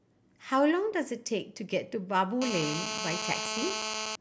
how long does it take to get to Baboo Lane by taxi